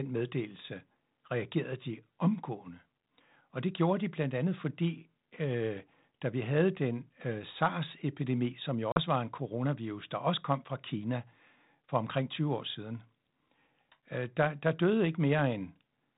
den meddelelse, reagerede de omgående. Og det gjorde de blandt andet, fordi øh, da vi havde den øh, SARS-epidemi, som jo også var en coronavirus, der også kom fra Kina for omkring 20 år siden, øh, der, der døde ikke mere end